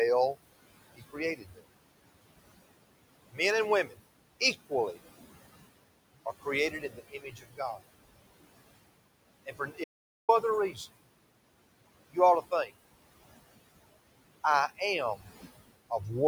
female, he created them. Men and women equally are created in the image of God. And for, if other reason, you ought to think, I am of